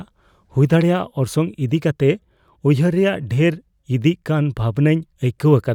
ᱦᱩᱭᱫᱟᱲᱮᱭᱟᱜ ᱚᱨᱥᱚᱝ ᱤᱫᱤ ᱠᱟᱛᱮ ᱩᱭᱦᱟᱹᱨ ᱨᱮᱭᱟᱜ ᱰᱷᱮᱨ ᱤᱫᱤᱜ ᱠᱟᱱ ᱵᱷᱟᱵᱽᱱᱟᱧ ᱟᱹᱭᱠᱟᱹᱣ ᱟᱠᱟᱫᱟ